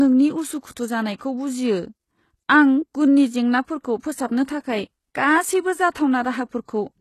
नोंनि उसुखुथु जानायखौ बुजियो, आं गुननि जेंनाफोरखौ फोसाबनो थाखाय गासैबो जाथावना राहाफोरखौ